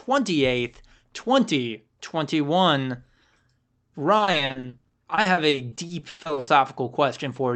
28th, 2021. Ryan, I have a deep philosophical question for